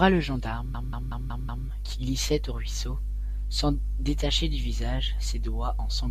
le gendarme, qui glissait au ruisseau, sans détacher du visage ses doigts